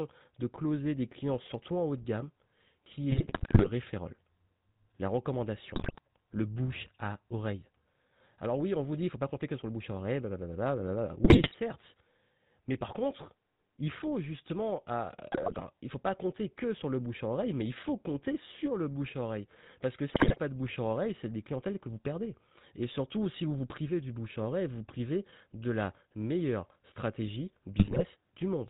de closer des clients, surtout en haut de gamme, qui est le référol, la recommandation, le bouche à oreille. Alors oui, on vous dit, il faut pas compter que sur le bouche à oreille, blablabla. Bah, bah, bah, oui, certes, mais par contre, il faut justement, euh, ben, il ne faut pas compter que sur le bouche à oreille, mais il faut compter sur le bouche à oreille. Parce que s'il n'y a pas de bouche à oreille, c'est des clientèles que vous perdez. Et surtout, si vous vous privez du bouche à oreille, vous privez de la meilleure stratégie business du monde.